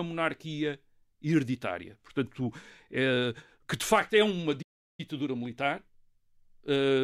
monarquia hereditária. Portanto, é, que de facto é uma ditadura militar, eh,